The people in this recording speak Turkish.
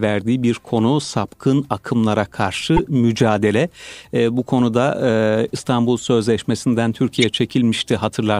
verdiği bir konu sapkın akımlara karşı mücadele. E, bu konuda e, İstanbul Sözleşmesi'nden Türkiye çekilmişti hatırlarsınız